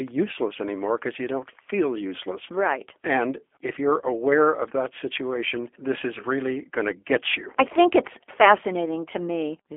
useless anymore because you don't feel useless. Right. And if you're aware of that situation, this is really going to get you. I think it's fascinating to me